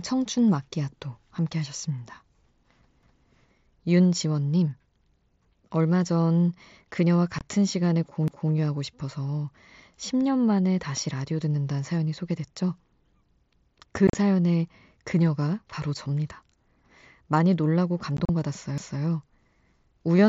청춘 마끼아또 함께 하셨습니다. 윤지원님, 얼마 전 그녀와 같은 시간에 공유하고 싶어서 10년 만에 다시 라디오 듣는다는 사연이 소개됐죠? 그 사연에 그녀가 바로 접니다. 많이 놀라고 감동받았어요. 우연한